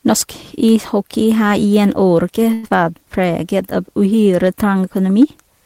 Norsk ishockey har i en årrekke vært preget av uhyre trang økonomi.